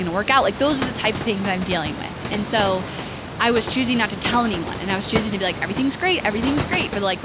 going to work out. Like, those are the type of things I'm dealing with. And so I was choosing not to tell anyone. And I was choosing to be like, everything's great, everything's great for like the